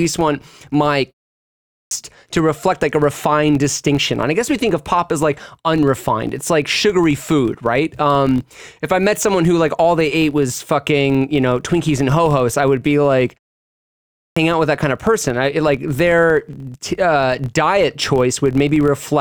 least want my taste to reflect like a refined distinction. And I guess we think of pop as like unrefined. It's like sugary food, right? Um, if I met someone who like all they ate was fucking, you know, Twinkies and Ho-Hos, I would be like, I hang out with that kind of person. I, like their t- uh, diet choice would maybe reflect.